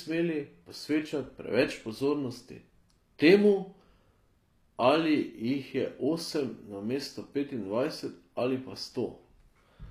smeli posvečati preveč pozornosti temu, ali jih je osem namesto petindvajset ali pa sto.